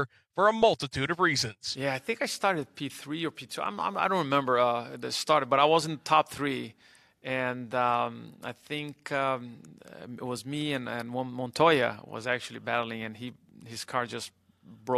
for a multitude of reasons. Yeah, I think I started P3 or P2. I'm, I'm, I do not remember uh, the start, but I was in the top three. And um, I think um, it was me and, and Montoya was actually battling, and he his car just